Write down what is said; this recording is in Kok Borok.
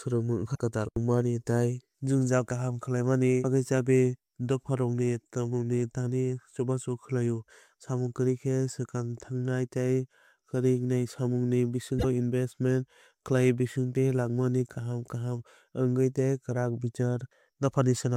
swrwngmung wngkha kwtal wngmani tei jwngjal kaham khlainani bagwi chabi dopharokno thwngmungni thani chubachu khlaio. Swngmung kwrwi khe swkang thángnai tei kwrwi wngnai. Swngmungni bisingo investment khlai bisingtwi langmani kaham kaham wngui tei kwrak bichar dophani